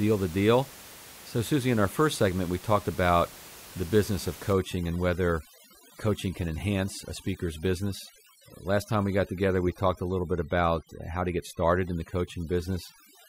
Seal the Deal. So, Suzi, in our first segment, we talked about the business of coaching and whether coaching can enhance a speaker's business. Last time we got together, we talked a little bit about how to get started in the coaching business.